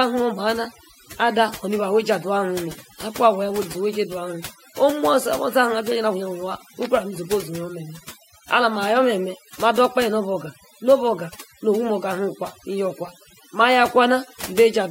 mah-na ada awor ni ba. awey ejie adaw ahim meh. akun awor yaa. wey ní-ȝee owey jìē daw hem ní? omu-ah si musi. nn-asa jie na afuyi-afuyi waa okrow. alun. supposee oyon meh ni meh alah mah. ayor memeh. mah do-okpahe nobe-ogaa. nobe-ogaa no-owi morga. hem. nn yor kwa. mah. ayah akwa akwa nah. ebi. awey eja